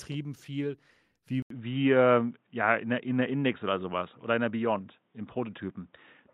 übertrieben viel wie, wie äh, ja, in der, in der Index oder sowas oder in der Beyond, im Prototypen.